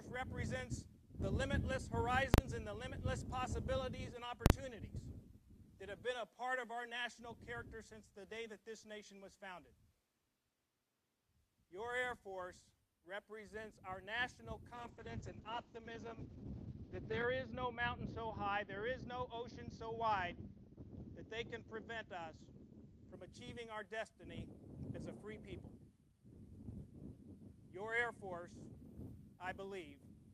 represents the limitless horizons and the limitless possibilities and opportunities that have been a part of our national character since the day that this nation was founded. Your Air Force represents our national confidence and optimism that there is no mountain so high, there is no ocean so wide, that they can prevent us from achieving our destiny as a free people. Your Air Force, I believe,